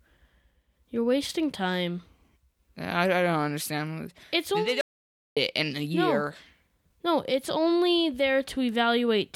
You're wasting time. I, I don't understand. It's only, they it in a year. No, no, it's only there to evaluate